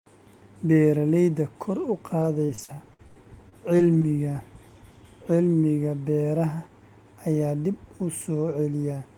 Beeralayda kor u qaadaysa cilmiga cilmiga beeraha ayaa dib u soo celiya